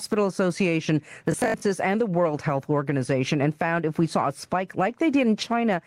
Hospital Association, the Census, and the World Health Organization and found if we saw a spike like they did in China